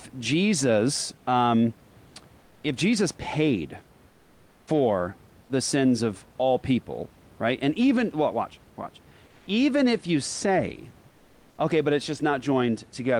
Jesus, um, if Jesus paid for the sins of all people, right? And even well, watch, watch. Even if you say, okay, but it's just not joined together